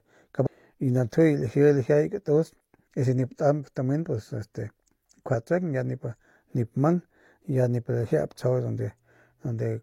kabau y nda ntjuy laji lajiay katus y si nip tanp tamen pues este ya tsueng ya nip mang ya nip lajiap tsjau donde donde